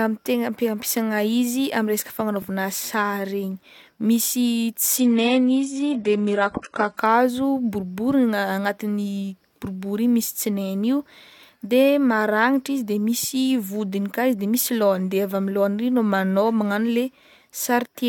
am- tegna ampiasaina izy, amy resaka fagnanaovana sary igny, misy tsignainy izy de mirakotry kakazo boribory gn- agnatin'i boribory igny misy tsinainy io de de maragnitry izy de misy vodiny ka izy de misy lôhany, de avy amy lôhany ry no manao- magnagno le sary